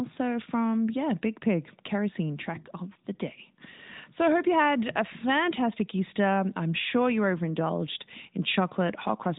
So, from, yeah, Biig Piig, kerosene track of the day. So, I hope you had a fantastic Easter. I'm sure you overindulged in chocolate, hot cross